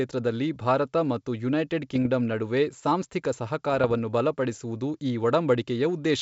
ಕ್ಷೇತ್ರದಲ್ಲಿ ಭಾರತ ಮತ್ತು United Kingdom ನಡುವೆ ಸಾಂಸ್ಥಿಕ ಸಹಕಾರವನ್ನು ಬಲಪಡಿಸುವುದು ಈ ಒಡಂಬಡಿಕೆಯ